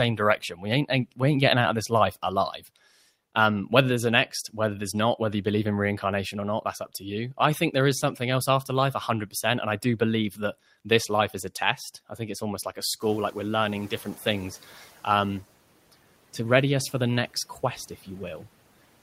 same direction. We ain't, ain't we ain't getting out of this life alive. Um, whether there's a next, whether there's not, whether you believe in reincarnation or not, that's up to you. I think there is something else after life, 100%. And I do believe that this life is a test. I think it's almost like a school, like we're learning different things um, to ready us for the next quest, if you will.